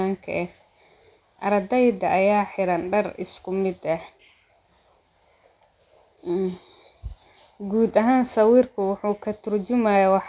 bananka eh. Ardayda aya xiran dhar isku mid eh guud ahaan sawirka waxuu katurjumayaa